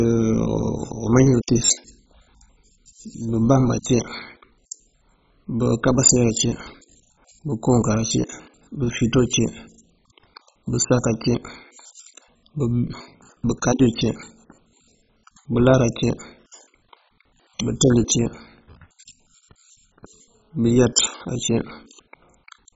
umee njí utíis: bëbamb ací, bëkabaseera cí, bëkookar, bëfito cí, bësak ací, bëkajú cí, bëláara cí, bëţëli cí, bëyaţ ací,